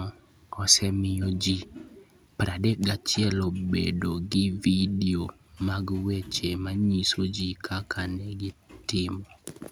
osemiyo ji 31 obedo gi vidio mag weche manyiso ji kaka ne gitimo.